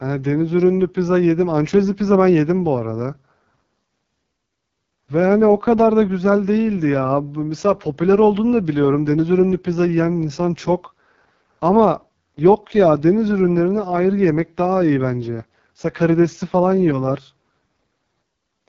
Hani deniz ürünlü pizza yedim. Ançezli pizza ben yedim bu arada. Ve hani o kadar da güzel değildi ya. Bu Mesela popüler olduğunu da biliyorum. Deniz ürünlü pizza yiyen insan çok. Ama yok ya deniz ürünlerini ayrı yemek daha iyi bence. Mesela karidesli falan yiyorlar.